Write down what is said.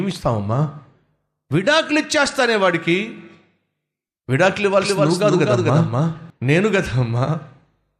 ఏమిస్తావమ్మా విడాకులు ఇచ్చేస్తానే వాడికి విడాకులు ఇవ్వాల్సింది నువ్వు కాదు కదమ్మా నేను కదమ్మా